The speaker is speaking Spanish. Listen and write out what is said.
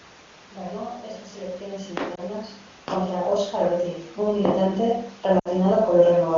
Ganó estas elecciones internas contra Oscar Ortiz, un militante relacionado con los